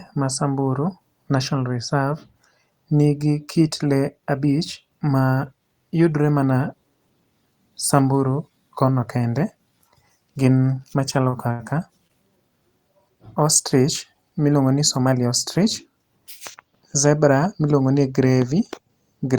mar samburu national reserve ni gi kit le abich mayudre man samburu kono kende ,gin machalo kaka ostrich miluongo ni somali ostrich, zebra miluongo ni